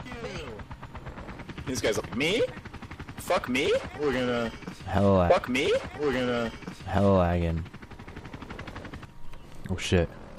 This guy's like, me? Fuck me? We're gonna... Hella lagging. Oh shit.